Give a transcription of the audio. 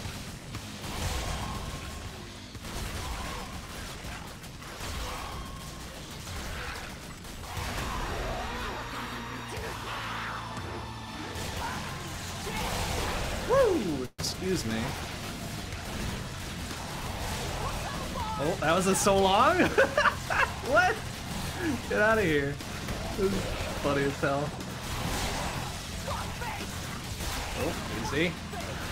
it. Woo! Excuse me. Oh, that was a so long? what? Get out of here. This is funny as hell. Oh, easy.